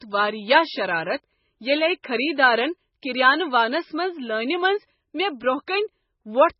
واریاہ شرارتھ ییٚلہ أکۍ خٔریٖدارن كِریانہٕ وانس منٛز لٲنہ منٛز مےٚ برٛونٛہہ کنہ وۄٹھ